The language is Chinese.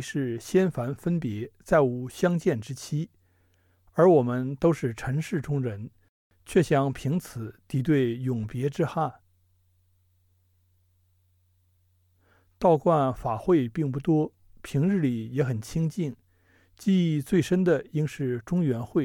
是仙凡分别，再无相见之期；而我们都是尘世中人，却想凭此抵对永别之憾。道观法会并不多，平日里也很清静，记忆最深的应是中原会，